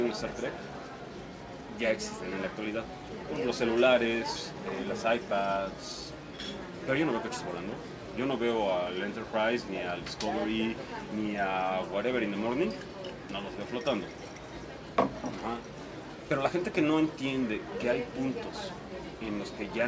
en Star Trek ya existen en la actualidad. los celulares, eh, las iPads, pero yo no veo coches volando. Yo no veo al Enterprise, ni al Discovery, ni a Whatever in the Morning, no los veo flotando. Pero la gente que no entiende que hay puntos en los que ya